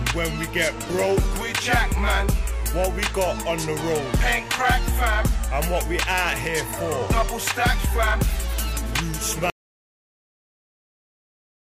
when we get broke, we jack, man. What we got on the road? Paint crack fam. And what we out here for? Double stack, fam. Loose